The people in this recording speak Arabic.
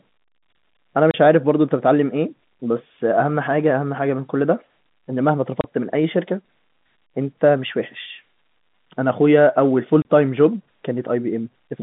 انا مش عارف برضو انت بتعلم ايه بس اهم حاجه اهم حاجه من كل ده ان مهما اترفضت من اي شركه انت مش وحش انا اخويا اول فول تايم جوب كانت اي بي ام